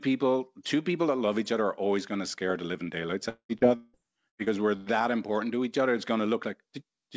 people, two people that love each other are always going to scare the living daylights each other because we're that important to each other, it's going to look like, did, did